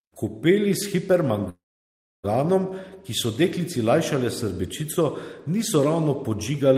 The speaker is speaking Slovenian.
Kopeli s hipermanganom, ki so deklici lajšale srbečico, niso ravno podžigale